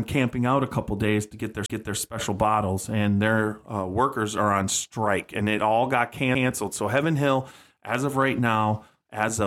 camping out a couple days to get their special bottles, and their uh, workers are on strike, and it all got canceled. So Heaven Hill, as of right now, as